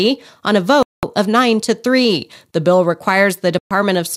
on a vote of 9 to 3. The bill requires the Department of